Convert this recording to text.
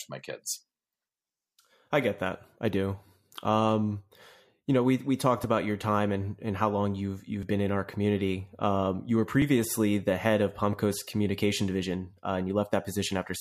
with my kids. I get that. I do. Um, you know, we we talked about your time and and how long you've you've been in our community. Um, you were previously the head of Palm Coast Communication Division, uh, and you left that position after